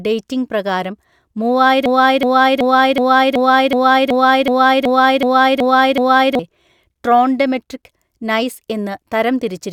Dating പ്രകാരം മൂവായിരത്തിഅറുനൂറു trondhjemitic gneiss എന്ന് തരംതിരിച്ചിരിക്കുന്നു.